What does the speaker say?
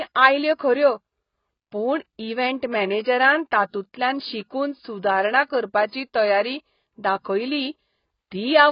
आयल्यो खऱ्यो, पूण इव्हँट मॅनेजरान तातूंतल्यान शिकून सुदारणा करपाची तयारी दाखयली ती